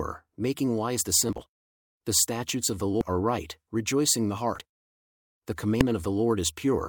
making wise the simple. The statutes of the Lord are right, rejoicing the heart. The commandment of the Lord is pure,